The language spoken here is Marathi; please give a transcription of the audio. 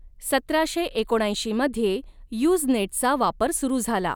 सतराशे एकोणऐंशी मध्ये यूज़नेटचा वापर सुरू झाला.